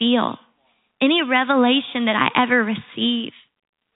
feel, any revelation that I ever receive,